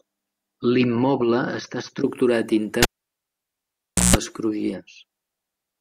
L'immoble està estructurat internament dues crugies.